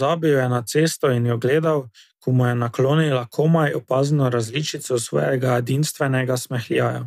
Pozabil je na cesto in jo gledal, ko mu je naklonila komaj opazno različico svojega edinstvenega smehljaja.